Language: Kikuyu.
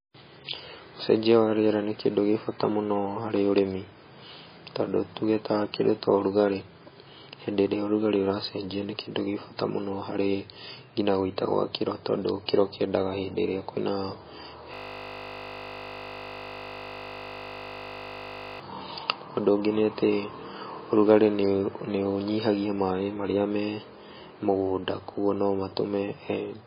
Ũcenjia wa rĩera nĩ kĩndũ gĩ bata mũno harĩ ũrĩmi tondũ tuge kĩndũ ta ũrugarĩ. Hĩndĩ ĩrĩa ũrugarĩ ũracenjia nĩ kĩndũ gĩ bata mũno harĩ nginya gũita gwa kĩro tondũ kĩro kĩendaga hĩndĩ ĩrĩa kwĩ na Ũndũ ũngĩ nĩ atĩ ũrugarĩ nĩ ũnyihagia maaĩ marĩa me mũgũnda kogwo no matũme